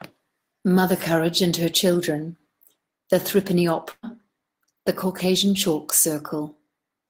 "Mother Courage and Her Children", "The Threepenny Opera", "The Caucasian Chalk Circle".